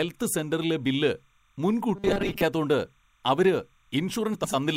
Health സെന്ററിലെ ബില്ല് മുൻകൂട്ടി അറിയിക്കാത്തോണ്ട് അവര് ഇൻഷുറൻസ് തന്നില്ല.